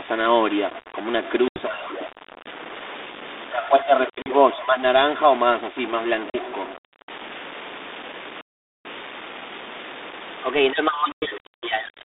zanahoria, como una cruza. ¿A cuál te referís vos? ¿Más naranja o más así, más blancuzco? Ok, entonces más boñato. sería.